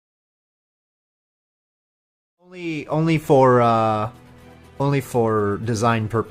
but and only only for uh only for design